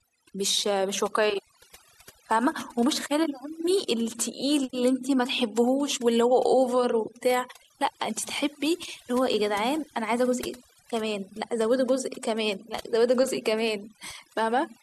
مش مش واقعية فاهمة ومش خيال العلمي التقيل اللي انت ما تحبهوش واللي هو اوفر وبتاع لا انت تحبي اللي هو يا جدعان انا عايزة جزء كمان لا زودوا جزء كمان لا زودوا جزء كمان فاهمة